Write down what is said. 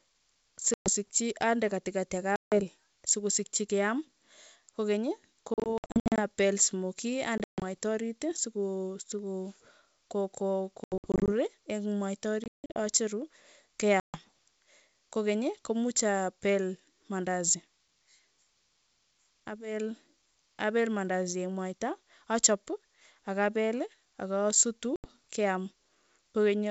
sikosikchi ande katikati akapeel, sikosikchi keaam, kokeny, ko anyapeel smokii ande mwaita orit sokoo sokoo, ko- ko- koruur eng mwaita urit acheru keaam, kokeny komuch apeel mandasi, apeel apeel mandasi eng mwaita, achop akapel, akasuu, keam, kokeny